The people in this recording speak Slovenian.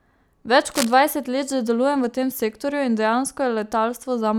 Več kot dvajset let že delujem v tem sektorju in dejansko je letalstvo zame